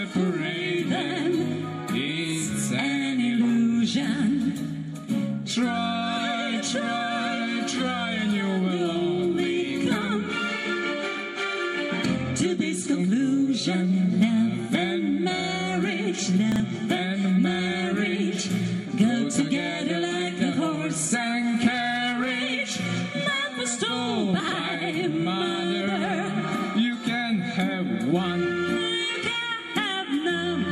separate them. It's an illusion. Try, try, try, and you will only come to this conclusion. Love and marriage, love and marriage. Go no mother. You can have one. You can have none.